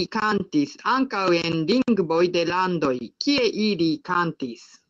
kantis ankaŭ en lingvoj de landoj, kie ili kantis.